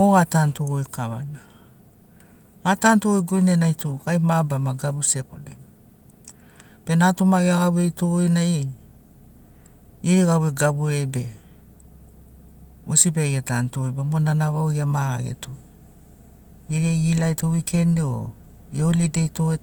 mo gatanuto goi kavana gatanto guinenai tu gai mabarama gabu sebonai bena natuma egauveito goi nai geri gauvei gaburiai be mosibi ai etanto monana vau emarageto geri ilailato wiken o eholideito